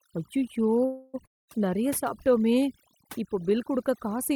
அய்யய்யோ நெறைய சாப்பிட்டோமே, இப்போ பில் குடுக்க காசு